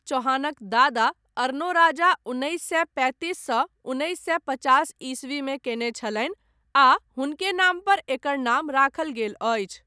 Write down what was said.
चौहानक दादा अरनोराजा उन्नैस सए पैंतीस सँ उन्नैस सए पचास ईस्वीमे कयने छलनि आ हुनके नाम पर एकर नाम राखल गेल अछि।